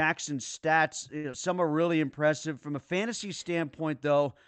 Jackson's stats, you know, some are really impressive. From a fantasy standpoint, though,